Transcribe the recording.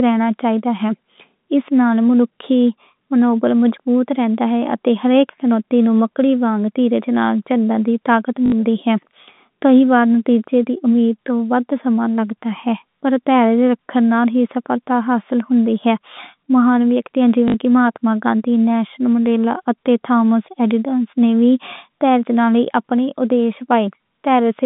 رہنا چاہیدا ہے۔ اس نال منوبل مضبوط رہندا ہے۔ اتے ہر اک کانٹے نوں مکڑی وانگ تے جال چنّن دی طاقت ملدی ہے۔ کئی وار نتیجے دی آمد توں ودھ سماں لگدا ہے۔ پر تحمل رکھن نال ہی سفلتہ حاصل ہوندی ہے۔ مہان شخصیتاں جیوں کہ مہاتما گاندھی، نیلسن مینڈیلا، اتے تھامس ایڈیسن نویں ایجادکاری اپنی ادیش لئی اک